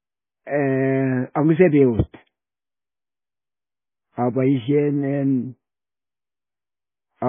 ang'ise piut apaisyein